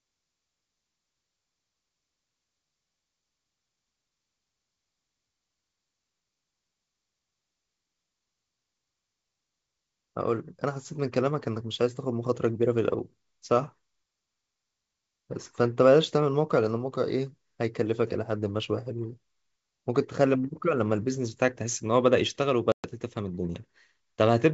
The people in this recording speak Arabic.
أقول أنا حسيت من كلامك إنك مش عايز تاخد مخاطرة كبيرة في الأول صح؟ بس فأنت بلاش تعمل موقع لأن الموقع إيه هيكلفك إلى حد ما شوية حلوين ممكن تخلي بكره لما البيزنس بتاعك تحس ان هو بدأ يشتغل وبدأت تفهم الدنيا طب هتبدأ